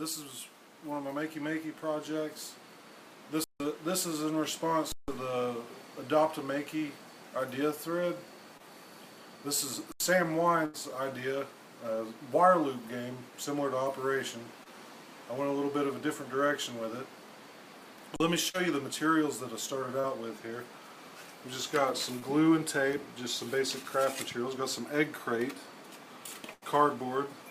this is one of my Makey Makey projects. This is this is in response the Adopt a Makey idea thread. This is Sam Wine's idea, a wire loop game similar to Operation. I went a little bit of a different direction with it. But let me show you the materials that I started out with here. We just got some glue and tape, just some basic craft materials. Got some egg crate, cardboard,